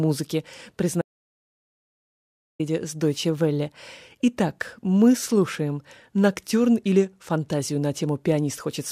музыке, признается беседе с Deutsche Welle. Итак, мы слушаем «Ноктюрн» или «Фантазию» на тему «Пианист хочет